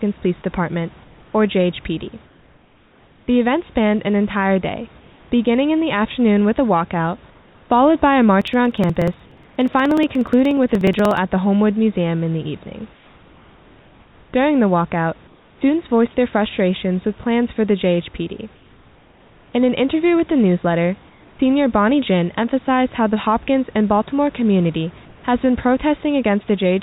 Police Department, or JHPD. The event spanned an entire day, beginning in the afternoon with a walkout, followed by a march around campus, and finally concluding with a vigil at the Homewood Museum in the evening. During the walkout, students voiced their frustrations with plans for the JHPD. In an interview with the newsletter, Senior Bonnie Jin emphasized how the Hopkins and Baltimore community has been protesting against the